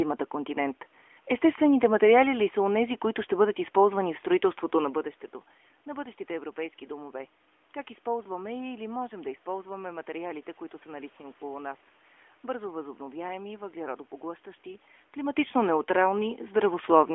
климата континент. Естествените материали ли са онези, които ще бъдат използвани в строителството на бъдещето, на бъдещите европейски домове? Как използваме или можем да използваме материалите, които са налични около нас? Бързо възобновяеми, въглеродопоглъщащи, климатично неутрални, здравословни.